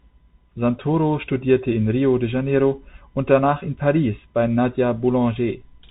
Santoro studierte in Rio de Janeiro und danach in Paris bei Nadia Boulanger.